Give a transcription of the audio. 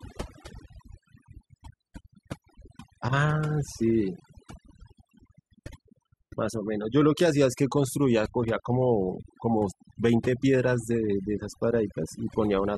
Ah, sí, más o menos. Yo lo que hacía es que construía, cogía como, como 20 piedras de, de esas cuadraditas y ponía una